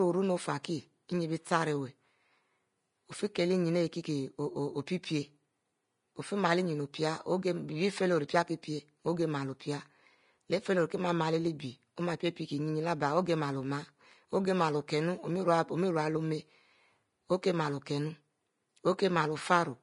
wu ofie kulo nyin ayah ko pie-pie ofie malo nyin opie leh ifiely ori kie mama leh bie om ogihicha malo okinnu om̃e rubie leh òma oghich malo okum oshieh ofie